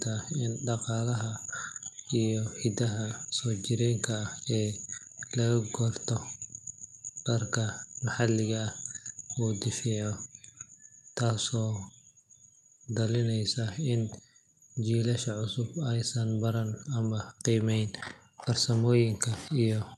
in dhaqanka iyo hidaha soo jireenka ah ee lagu garto dharka maxalliga ah uu daciifo, taasoo dhalinaysa in jiilasha cusub aysan baran ama qiimeynin farsamooyinka iyo